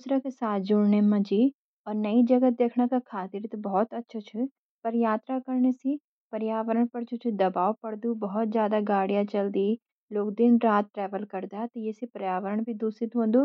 दूसरा के साथ जुड़न मंजी और नई जगह देखन का खातिर त बहुत अछू छ पर यात्रा कन सी पर्यावरण पर दबाव पड़ दु। बहुत ज्यादा गाड़ी चल्दी, लोग दिन रात ट्रैवल करदा त एसी पर्यावरण भी दूषित हों दु